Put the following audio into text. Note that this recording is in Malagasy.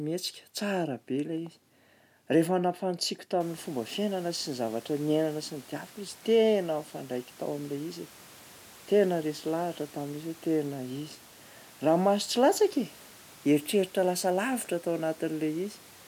sarimihetsika! Tsara be lay izy. Rehefa nampifanitsiako tamin'ny fomba fiainana sy ny zavatra niainana sy nodiaviko izy tena nifandraiky tao am'lay izy e! Tena resy lahatra tam'lay izy hoe tena izy. Ranamaso tsy latsaka e! Eritreritra lasa lavitra tao anatin'ilay izy.